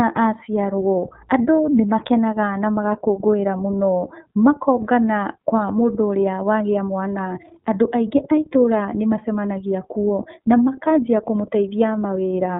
aciarwo, andũ nĩmakenaga na magakũngũĩra mũno, makongana kwa mũndũ ũrĩa wagĩa mwana. Andũ aingĩ a ĩtũra nĩmacemanagia kuo, na makanjia kũmũteithia wĩra